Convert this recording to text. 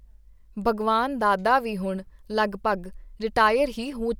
ਭਗਵਾਨ ਦਾਦਾ ਵੀ ਹੁਣ ਲਗਭਗ ਰਿਟਾਇਰ ਹੀ ਹੋ